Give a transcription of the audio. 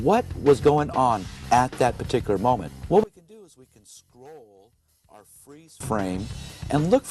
what was going on at that particular moment. What we can do is we can scroll our freeze frame and look for